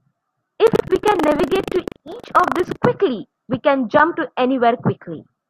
If we can navigate to each of these quickly, we can jump to anywhere quickly.